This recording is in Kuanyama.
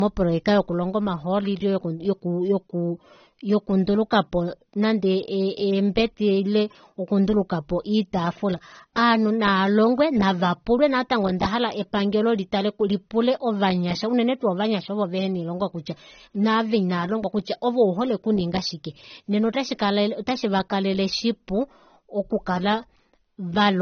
mopoloyeka yokulonga omahooli ile yoku yoku yokuu yokundulukapo nande eembete ile okundulukapo oitafula aanhu naalongwe navapulwe natango ondahala epangelo litale lipule ovanyasha unene tuu ovanyasha ovo vehena oilonga ava inaalongwa vapulwe kutya ove ouhole okuninga shike nena ota shikalele otashivakalele shipu oku kala valonga